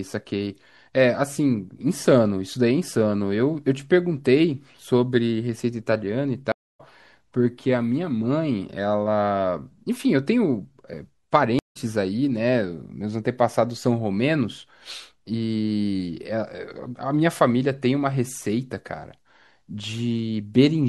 saquei. É, assim, insano. Isso daí é insano. Eu, eu te perguntei sobre receita italiana e tal, porque a minha mãe, ela. Enfim, eu tenho é, parentes aí, né? Meus antepassados são romenos e é, a minha família tem uma receita, cara, de